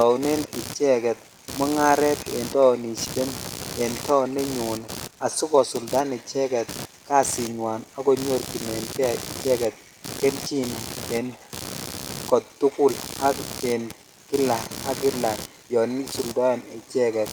icheget mugaret en taonishek asikosuldaen kasinywan ak konyorchmhinen kei icheget kelchin en kotul ak en kila sk kila yan isuldoe icheget